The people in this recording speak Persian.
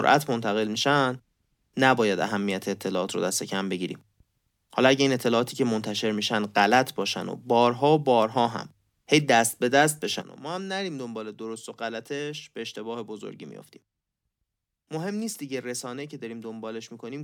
سرعت منتقل میشن نباید اهمیت اطلاعات رو دست کم بگیریم حالا اگه این اطلاعاتی که منتشر میشن غلط باشن و بارها بارها هم هی دست به دست بشن و ما هم نریم دنبال درست و غلطش به اشتباه بزرگی میافتیم مهم نیست دیگه رسانه که داریم دنبالش میکنیم